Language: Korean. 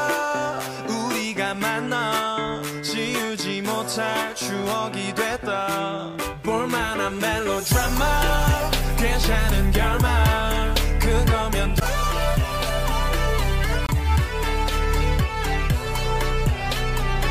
우가 만나 지우지 못할 추억이 됐다 볼만한 멜로드라마